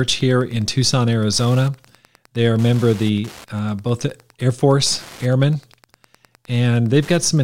here in Tucson, Arizona. They are a member of the uh, both Air Force Airmen and they've got some